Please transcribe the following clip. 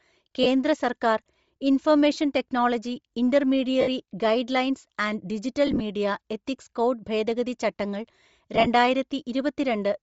കേന്ദ്ര സർക്കാർ, information technology intermediary guidelines and digital media ethics code ഭേദഗതി ചട്ടങ്ങൾ, രണ്ടായിരത്തിഇരുപത്തിരണ്ട്